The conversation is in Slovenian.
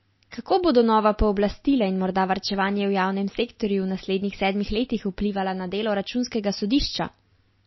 Kako bodo nova pooblastila in morda varčevanje v javnem sektorju v naslednjih sedmih letih vplivala na delo računskega sodišča?